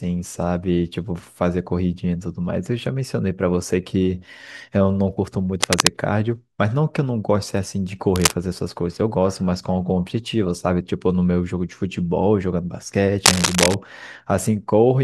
assim, sabe? Tipo, fazer corridinha e tudo mais. Eu já mencionei pra você que eu não curto muito fazer cardio, mas não que eu não goste, assim, de correr, fazer essas coisas. Eu gosto, mas com algum objetivo, sabe? Tipo, no meu jogo de futebol, jogando basquete, handball, assim, corro